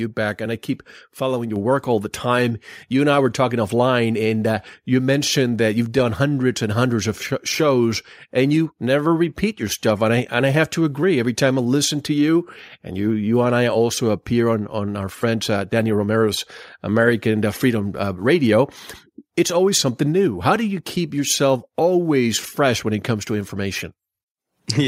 you back, and I keep following your work all the time. You and I were talking offline, and uh, you mentioned that you've done hundreds and hundreds of sh- shows, and you never repeat your stuff. And I and I have to agree. Every time I listen to you, and you you and I also appear on on our friend uh, Danny Romero's American uh, Freedom uh, Radio. It's always something new. How do you keep yourself always fresh when it comes to information? Yeah.